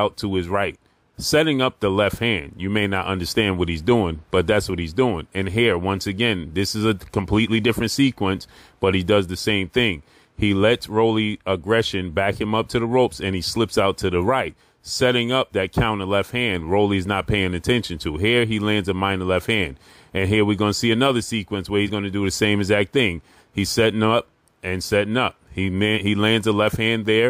out to his right, setting up the left hand. You may not understand what he's doing, but that's what he's doing. And here, once again, this is a completely different sequence, but he does the same thing. He lets Rolly aggression back him up to the ropes and he slips out to the right, setting up that counter left hand Rolly's not paying attention to. Here he lands a minor left hand. And here we're going to see another sequence where he's going to do the same exact thing. He's setting up and setting up. He man, he lands a left hand there,